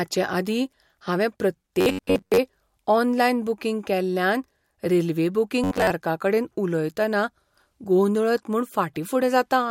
हाचेआदीं हांवें प्रत्येक खेपें ऑनलायन बूकिंग केल्ल्यान रेल्वे बूकिंग क्लार्काकडेन उलयतना गोंदळत म्हूण फाटीं फुडें जातां